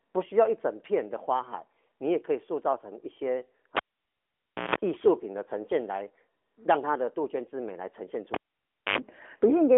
不需要一整片的花海，你也可以塑造成一些很艺术品的呈现来，让它的杜鹃之美来呈现出嗯，不竟给